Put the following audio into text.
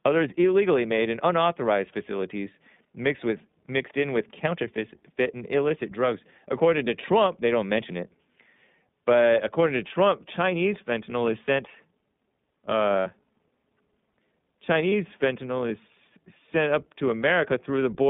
others illegally made in unauthorized facilities mixed with mixed in with counterfeit and illicit drugs. According to Trump, they don't mention it. But according to Trump, Chinese fentanyl is sent uh, Chinese fentanyl is sent up to America through the border